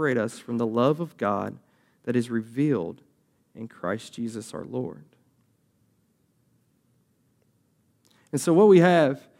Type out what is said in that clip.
us from the love of God that is revealed in Christ Jesus our Lord. And so, what we have